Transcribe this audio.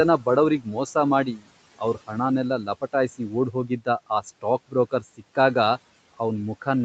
ಜನ ಬಡವ್ರಿಗ್ ಮೋಸ ಮಾಡಿ ಅವ್ರ್ ಹಣನೆಲ್ಲ ಲಪಟಾಯ್ಸಿ ಓಡ್ಹೋಗಿದ್ದ ಆ ಸ್ಟಾಕ್ ಬ್ರೋಕರ್ ಸಿಕ್ಕಾಗ ಅವ್ನ್ ಮುಖ